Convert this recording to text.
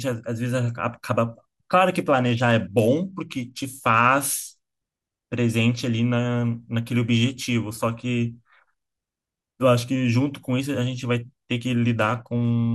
às, às vezes, acaba. Claro que planejar é bom, porque te faz presente ali na, naquele objetivo. Só que eu acho que, junto com isso, a gente vai ter que lidar com.